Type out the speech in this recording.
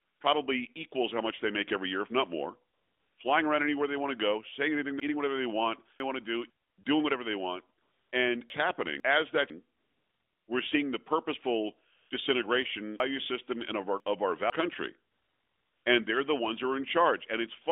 Probably equals how much they make every year, if not more. Flying around anywhere they want to go, saying anything they want to do, eating whatever they want, doing whatever they want. And as that's happening, we're seeing the purposeful disintegration of our value system and of our country. And they're the ones who are in charge. And it's